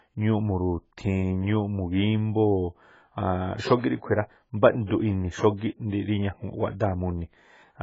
ñúúꞌ muru̱thiin, ñúúꞌ mugímbóo̱, xógíꞌ ríꞌkhui̱ rá mbáꞌnduꞌ ini̱ xógiꞌ ñajunꞌ rí wáꞌdáa̱ muni̱.